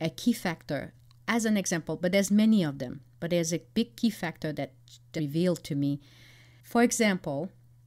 a key factor as an example, but there's many of them. But there's a big key factor that revealed to me. For example,